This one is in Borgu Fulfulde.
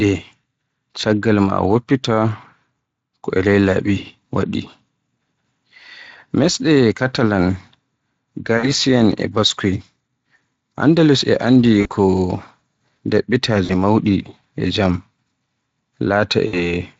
ɗe. Caggal maa woppita ko e laawol baɗteeri, darndiral toɓɓere, Moors e moɓɓe ndiyam Krista. Ɗemngal Caasila woni ɗemngal Andalus amma e baɗi ɗemngal leylaaɓe waɗi, mesɗe Catalan, Galician e Basque. Andalus e andi ko ɗaɓɓitaaji mawni e jam, laataa La